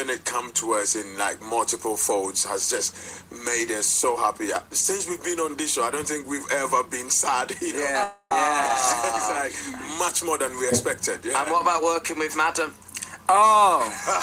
it come to us in like multiple folds has just made us so happy. Uh, since we've been on this show, I don't think we've ever been sad. You know? Yeah, yeah. it's like much more than we expected. Yeah. And what about working with Madam? Oh,